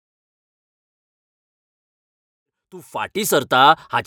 करून थारायिल्ल्या देणग्यांच्या हयकाराचेर तूं फाटीं सरता हाचेर